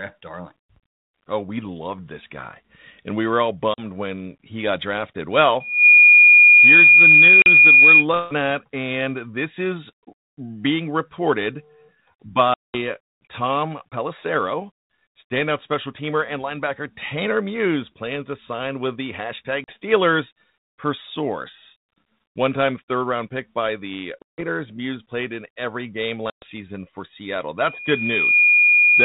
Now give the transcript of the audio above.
draft darling. Oh, we loved this guy. And we were all bummed when he got drafted. Well, here's the news that we're looking at. And this is being reported by Tom Pelissero. Standout special teamer and linebacker Tanner Muse plans to sign with the hashtag Steelers per source. One time third round pick by the Raiders, Muse played in every game last season for Seattle. That's good news.